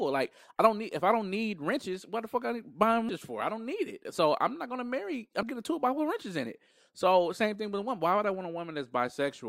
like i don't need if i don't need wrenches what the fuck i need buying wrenches for i don't need it so i'm not gonna marry i'm gonna get a tool by with wrenches in it so same thing with a woman why would i want a woman that's bisexual